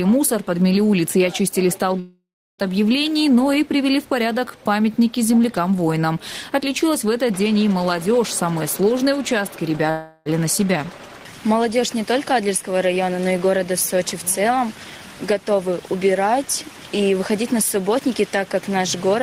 мусор, подмели улицы и очистили столбы объявлений, но и привели в порядок памятники землякам-воинам. Отличилась в этот день и молодежь. Самые сложные участки ребята на себя. Молодежь не только Адлерского района, но и города Сочи в целом готовы убирать и выходить на субботники, так как наш город